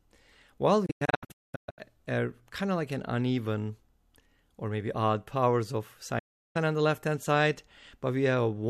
While we have uh, kind of like an uneven or maybe odd powers of sine cosine on the left-hand side, but we have